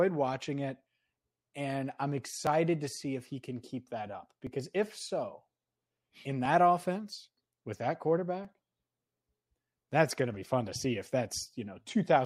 watching it. And I'm excited to see if he can keep that up. Because if so, in that offense with that quarterback, that's going to be fun to see if that's, you know,